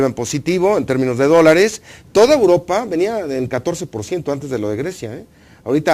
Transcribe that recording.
llevan positivo en términos de dólares. Toda Europa venía del 14% antes de lo de Grecia. ¿eh? Ahorita